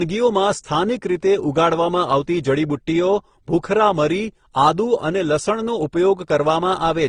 વાનગીઓમાં સ્થાનિક રીતે ઉગાડવામાં આવતી જડીબુટ્ટીઓ, ભૂખરા મરી, આદુ અને લસણનો ઉપયોગ કરવામાં આવે